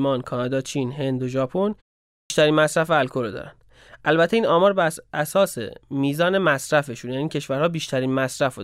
آلمان، کانادا، چین، هند و ژاپن بیشترین مصرف الکل رو دارن. البته این آمار بس اساس میزان مصرفشون یعنی کشورها بیشترین مصرف رو